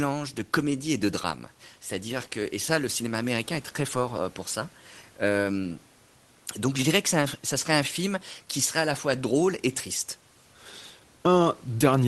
mélange de comédie et de drame. C'est-à-dire que, et ça, le cinéma américain est très fort euh, pour ça. Euh, donc, je dirais que ça serait un film qui serait à la fois drôle et triste. Un dernier